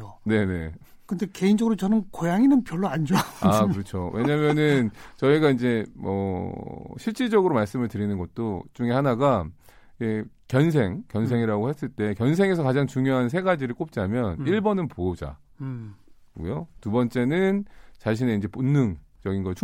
네네. 근데 개인적으로 저는 고양이는 별로 안 좋아합니다. 아, 그렇죠. 왜냐면은 저희가 이제 뭐 실질적으로 말씀을 드리는 것도 중에 하나가 예, 견생, 견생이라고 음. 했을 때 견생에서 가장 중요한 세 가지를 꼽자면 음. 1번은 보호자. 음. 고요두 번째는 자신의 이제 본능적인 걸